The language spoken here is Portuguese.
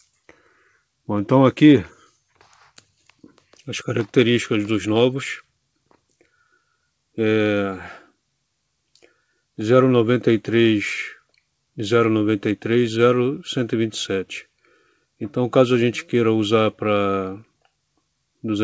Bom, então aqui as características dos novos. É, 093 093 0127. Então, caso a gente queira usar para